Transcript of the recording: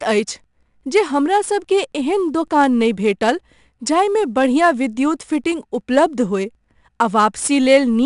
अछि जे हमरा सभकेँ एहन दोकान नहि भेटल जाहिमे बढ़िया विद्युत फिटिंग उपलब्ध होय आ वापसी लेल